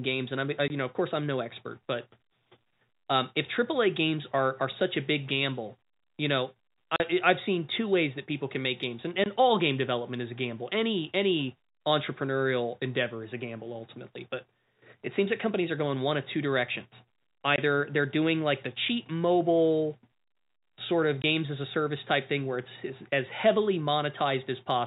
games, and I'm uh, you know, of course, I'm no expert, but um, if AAA games are are such a big gamble, you know, I I've seen two ways that people can make games, and and all game development is a gamble. Any any entrepreneurial endeavor is a gamble ultimately, but it seems that companies are going one of two directions. Either they're doing like the cheap mobile sort of games as a service type thing where it's, it's as heavily monetized as